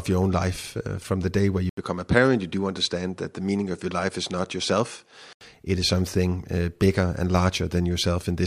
your own life uh, from the day where you become a parent. You do understand that the meaning of your life is not yourself; it is something bigger and larger than yourself. In this